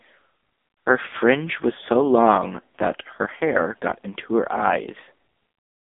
Her fringe was so long that her hair got into her eyes